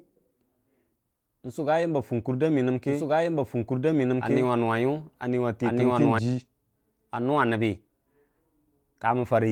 nsuga yəmba fʊnkur da məyən ki niwa nuwayai a niwa tə təm tə jii a nuwa nəbbə kamən farə